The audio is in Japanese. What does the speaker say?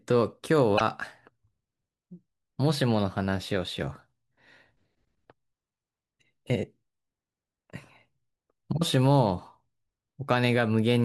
と、今日は、もしもの話をしよう。え、もしも、お金が無限